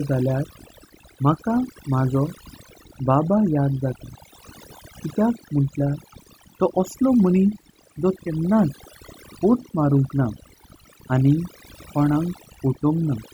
झाल्यार माका माझा बाबा याद जाता। कित्याक मंटल्यार तो हासलो माणिस जो केन्नाच फट मारुंक ना। आनी कोणाक फटोंग ना